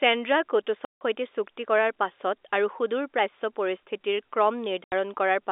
চেন্দ্ৰাকোটোছৰ সৈতে চুক্তি কৰাৰ পাছত আৰু সূদূৰ প্ৰাচ্য পৰিস্থিতিৰ ক্ৰম নিৰ্ধাৰণ কৰাৰ